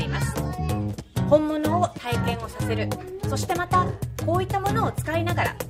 います本物を体験をさせるそしてまたこういったものを使いながら